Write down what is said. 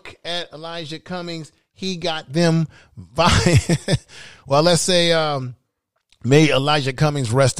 at Elijah Cummings. He got them by, well, let's say, um, may Elijah Cummings rest